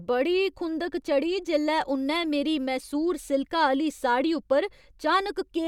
बड़ी खुंधक चढ़ी जेल्लै उ'न्नै मेरी मैसूर सिल्का आह्‌ली साड़ी उप्पर चानक